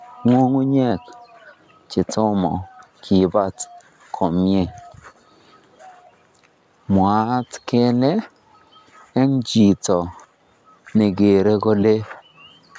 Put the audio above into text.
ng'ung'unyek chetomo kibat komie, mwaat kelee en chito nekere kolee